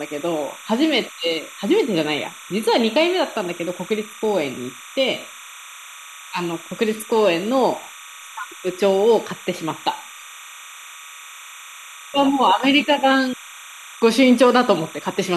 だけど、初めて、初めてじゃないや、実は2回目だったんだけど、国立公園に行って、あの、国立公園のスタンプ帳を買ってしまった。これはもうアメリカ版御朱印帳だと思って買ってしま